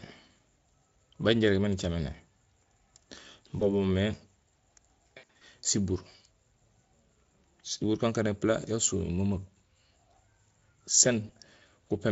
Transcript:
baan injé irégmé ni caméné bo boomé sibuur, sibuur kaan kaan épula ya sumeem memeeksen gupenbéén